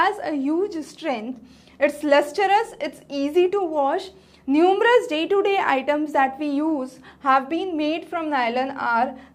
a huge strength. It's lustrous, it's easy to wash. Numerous day-to-day -day items that we use have been made from nylon are